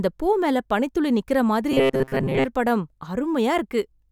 அந்தப் பூ மேல பனித் துளி நிக்கிற மாதிரி எடுத்திருக்க நிழற்படம் அருமையா இருக்கு.